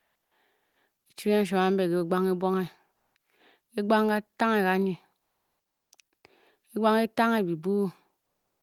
byi chi banshuann ambe ke egbang ebonghe, egbang katangheganyi, egbang etanghe byi buu,